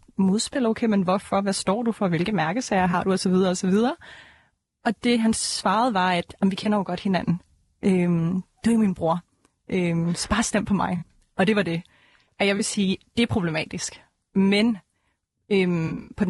modspil, okay, men hvorfor, hvad står du for, hvilke mærkesager har du, Og så videre Og så videre. Og det han svarede var, at vi kender jo godt hinanden. Øhm, du er min bror, øhm, så bare stem på mig. Og det var det. Og jeg vil sige, det er problematisk. Men øhm, på den